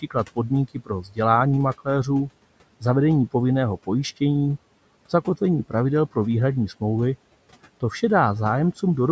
například podmínky pro vzdělání makléřů, zavedení povinného pojištění, zakotvení pravidel pro výhradní smlouvy, to vše dá zájemcům do